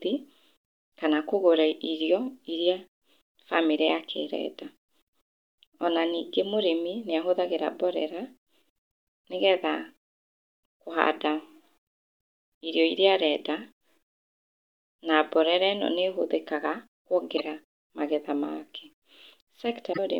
kana kũgũra irio iria bamĩrĩ yake ĩrenda. Ona ningĩ mũrĩmi nĩ ahũthagĩra mborera, nĩ getha kũhanda irio iria arenda na mborera ĩno nĩ ĩhũthĩkaga kuongerera magetha make. Sector ũrĩmi